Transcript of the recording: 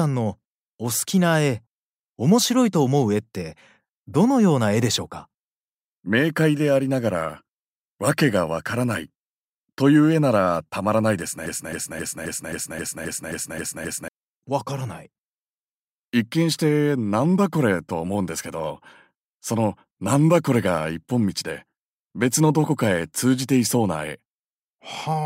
んのお好きな絵面白いと思う絵ってどのような絵でしょうか明快でありながら訳がわからないという絵ならたまらないですねわからない一見してなんだこれと思うんですけどそのなんだこれが一本道で別のどこかへ通じていそうな絵。